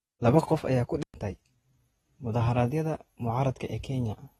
Labo qof ayaa ku dhintay mudaaharaadyada mucaaradka ee Kenya